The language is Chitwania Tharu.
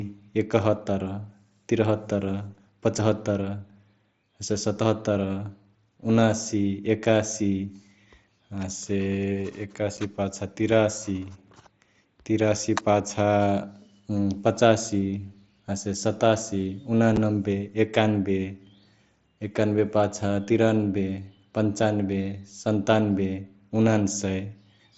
एकहतर, तृहतर, पचहतर हसे सतहतर, उनासी, एकासी हसे एकासी पाछा तिरसि, तिरसी पाछा पचासी हसे सतासि, उनानम्बे, एकान्बे, एकन्बे पाछा तिरान्बे, पन्चान्न्बे, सन्तान्न्बे, उनानसय